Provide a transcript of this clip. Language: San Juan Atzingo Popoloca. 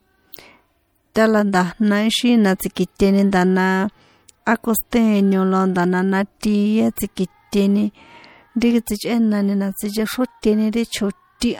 tála ixi nda̱jna ixi na tsi̱kiṭena nda̱jna á costeño la nda̱jna jna tie tsi̱kiṭeni ri tsichꞌénani na sinchexróte ri chotín